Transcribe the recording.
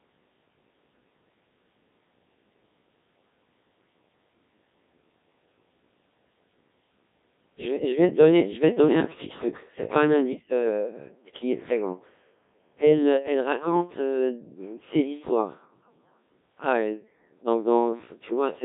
Je, vais je vais te donner, je vais te donner un petit truc. C'est pas un indice euh, qui est très grand. Elle, elle raconte euh, ses histoires à elle. Donc dans, s- tu vois,